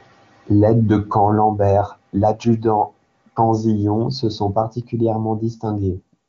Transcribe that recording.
L'aide-de-camp Lambert, l'adjudant Cansillon se sont particulièrement distingués.